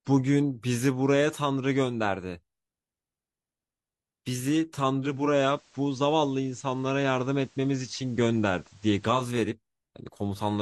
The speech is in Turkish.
bugün bizi buraya Tanrı gönderdi. Bizi Tanrı buraya bu zavallı insanlara yardım etmemiz için gönderdi diye gaz verip hani komutanlar